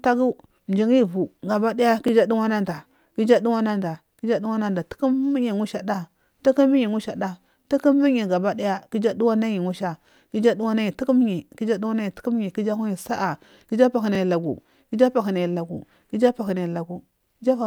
umtagu mjgu iviu ki iju aduwanada ki iju aduwanada tukumu mushada tukumu tukumi mushada ki iju duwanaya gabadaya ku iju aduwanayi ku iju awanyi sa’a ku iju apahunayi lagu ku iju apahunay lagu kiju apahunayi lagu iju